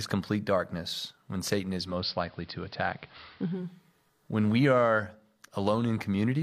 complete darkness when Satan is most likely to attack. Mm-hmm. When we are alone in community,